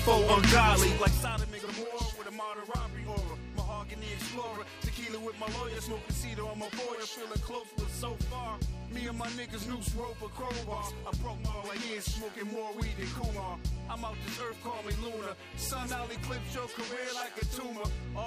foe ungodly. Like Sodom and Gomorrah with a modern robbery aura. Mahogany Explorer, tequila with my lawyer, smoking cedar on my boy, feeling close but so far. Me and my niggas noose rope or crowbar. I broke my like in, smoking more weed than Kumar. I'm out this earth, call me Luna. Sun I'll eclipse your career like a tumor. All